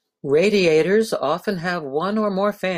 Radiators often have one or more fans